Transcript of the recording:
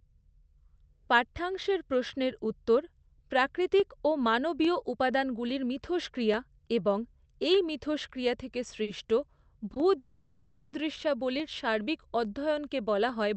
পাঠ্যাংশের প্রশ্নের উত্তর প্রাকৃতিক ও মানবীয় উপাদানগুলির মিথষ্ক্রিয়া এবং এই মিথষ্ক্রিয়া থেকে সৃষ্ট ভূদৃশ্যাবলীর সার্বিক অধ্যয়নকে বলা হয় ভূগোল।